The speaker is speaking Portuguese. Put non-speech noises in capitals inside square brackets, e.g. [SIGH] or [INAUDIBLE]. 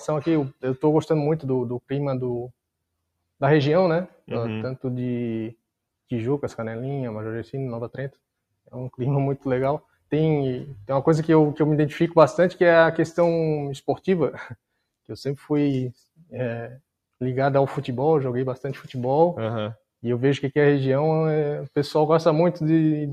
aqui, eu estou gostando muito do, do, clima do, da região, né? Uhum. Tanto de Tijucas, Canelinha, Majorecino, Nova Trento. É um clima [LAUGHS] muito legal. Tem, tem uma coisa que eu, que eu me identifico bastante, que é a questão esportiva. [LAUGHS] Que eu sempre fui é, ligado ao futebol, joguei bastante futebol. Uhum. E eu vejo que aqui a região, é, o pessoal gosta muito de,